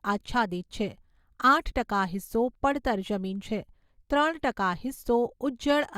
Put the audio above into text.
આચ્છાદિત છે, આઠ ટકા હિસ્સો પડતર જમીન છે, ત્રણ ટકા હિસ્સો ઉજ્જડ